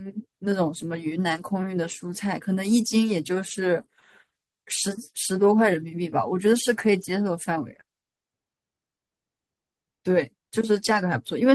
那种什么云南空运的蔬菜，可能一斤也就是十十多块人民币吧，我觉得是可以接受的范围。对，就是价格还不错，因为